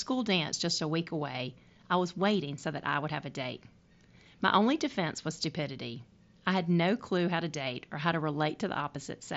school dance just a week away, I was waiting so that I would have a date. My only defense was stupidity. I had no clue how to date or how to relate to the opposite